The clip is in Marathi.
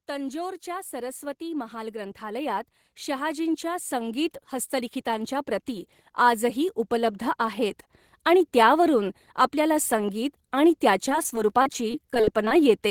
तंजोरच्या सरस्वती महाल ग्रंथालयात शहाजींच्या संगीत हस्तलिखितांच्या प्रती आजही उपलब्ध आहेत आणि त्यावरून आपल्याला संगीत आणि त्याच्या स्वरूपाची कल्पना येते.